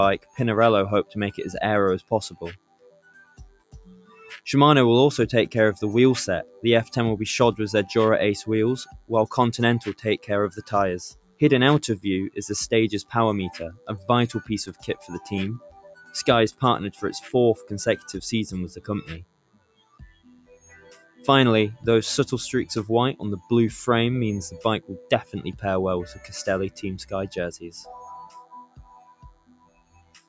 bike, Pinarello hoped to make it as aero as possible. Shimano will also take care of the wheel set. The F10 will be shod with their Dura-Ace wheels, while Continental take care of the tyres. Hidden out of view is the Stages power meter, a vital piece of kit for the team. Sky is partnered for its fourth consecutive season with the company. Finally, those subtle streaks of white on the blue frame means the bike will definitely pair well with the Castelli Team Sky jerseys.